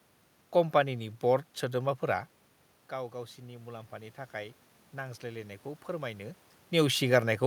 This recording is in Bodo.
कम्पानिनि बर्ड सोद्रोमाफोरा गाव गावसिनि मुलाम्फानि थाखाय नांज्लायलायनायखौ फोरमायनो नेवसिगारनायखौ